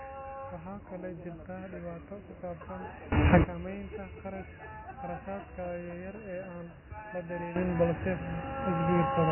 Waxaa kaloo jirta dhibaato ku saabsan xakameynta kharashaadka yaryar ee aan la dareemin balse isbiirsada.